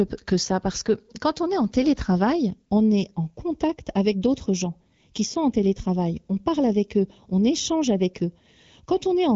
que ça parce que quand on est en télétravail, on est en contact avec d'autres gens qui sont en télétravail. On parle avec eux, on échange avec eux. Quand on est en